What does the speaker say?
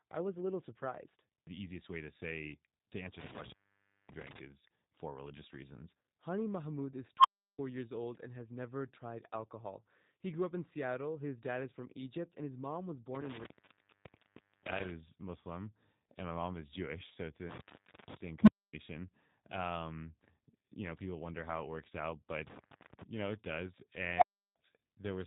I was a little surprised. The easiest way to say, to answer is for religious reasons. Hani Mahmoud is 24 years old and has never tried alcohol. He grew up in Seattle. His dad is from Egypt, and his mom was born is Muslim, and my mom is Jewish, so it's an interesting combination. Um, you know, people wonder how it works out, but you know, it does. And there was